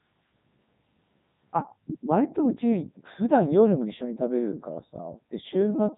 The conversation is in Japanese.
あ、割とうち、普段夜も一緒に食べるからさ。で、週